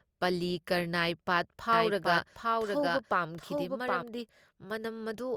ꯄꯜꯂꯤꯀꯔꯅꯥꯏ ꯄꯥꯠ ꯐꯥꯎꯔꯒ ꯊꯧꯕ ꯄꯥꯝꯈꯤꯗꯦ ꯃꯔꯝꯗꯤ ꯃꯅꯝ ꯑꯗꯨ